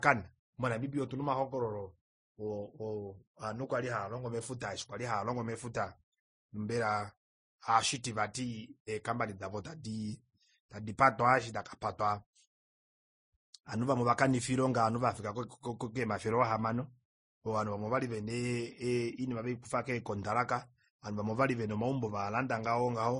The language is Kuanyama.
oyakana mo namibia otuna omahokololo o- o ovanhu kwali hava longo mefuta eshi kwali haalongo mefuta mbela ohashiti vati ee campany davo tadi patwa eshi dakapatwa ovanhu vamwe ovakanifa iilonga ovanhu vafika ko- ko keemafele oo ahamano ee ovanhu vamwe ovali vena ee iinima vikufa kee contract ovanhu vamwe ovali vena omaumbo vaalanda ngaho ngaho